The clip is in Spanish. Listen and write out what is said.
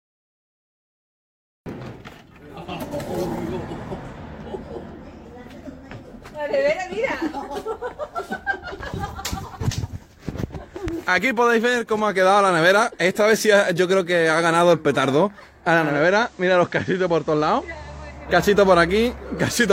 La ah, nevera, mira. Aquí podéis ver cómo ha quedado la nevera. Esta vez sí yo creo que ha ganado el petardo. A la nevera, mira los casitos por todos lados. Casito por aquí, casito